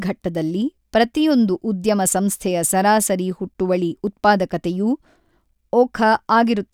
ಘಟ್ಟದಲ್ಲಿ ಪ್ರತಿಯೊಂದು ಉದ್ಯಮ ಸಂಸ್ಥೆಯ ಸರಾಸರಿ ಹುಟ್ಟುವಳಿ ಉತ್ಪಾದಕತೆಯೂ ಒಖ ಆಗಿರುತ್ತದೆ.